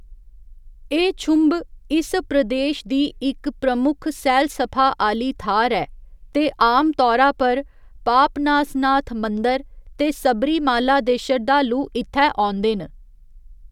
एह्‌‌ छुंभ इस प्रदेश दी इक प्रमुख सैलसफा आह्‌ली थाह्‌‌‌र ऐ ते आमतौरा पर पापनासनाथ मंदर ते सबरीमाला दे शरधालू इत्थै औंदे न।